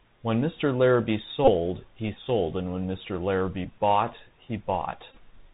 When Mr. Larrabee sold, he sold and when Mr. Larrabee bought, he bought.